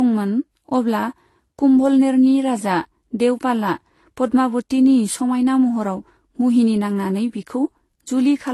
दंमोन, अब्ला कुंभलनेरनि राजा देवपालआ पद्मावतीनि समायना महराव मुहिनि नांनानै बिखौ जुलि